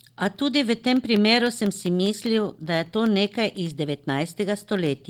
A tudi v tem primeru sem si mislil, da je to nekaj iz devetnajstega stoletja.